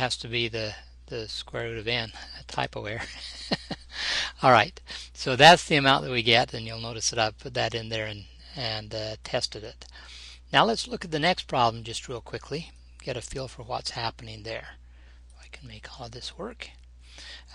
has to be the the square root of n typo error all right so that's the amount that we get and you'll notice that I put that in there and and uh, tested it now let's look at the next problem just real quickly get a feel for what's happening there I can make all this work